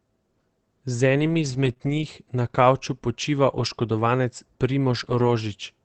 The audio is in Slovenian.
Za enimi izmed njih na kavču počiva oškodovanec Primož Rožič.